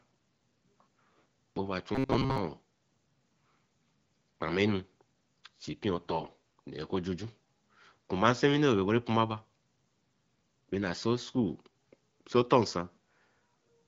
wey owa chu ntor noi name enu chipon otor kijuju kuma nsewine yo bey pun ma ba bena a sen a school se otor nsan